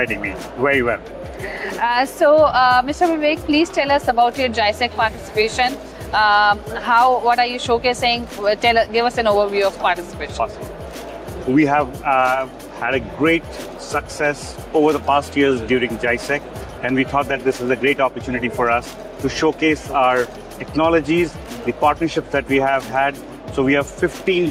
inviting me. Very well. Uh, so, uh, Mr. Vivek, please tell us about your GISEC participation. Um, how, what are you showcasing? Tell, give us an overview of participation. Awesome. We have uh, had a great success over the past years during GISEC, and we thought that this is a great opportunity for us to showcase our technologies, the partnerships that we have had. So we have 15